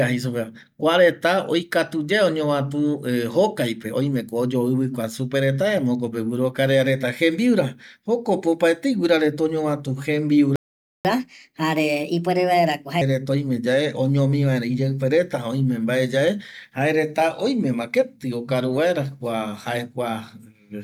jei supeva kua reta oikatu yae oñovatu jokaipe oimeko oyo ƚivƚkua supe reta jaema jokope guƚrokarea reta jembiura jokope opaetei guira reta oñovatu jembiura jare ipuere vaerako jaereta ime yae oñomi vaera iyeƚpe reta oime mbae yae jaereta oimema ketƚ okaru vaera kua jae kua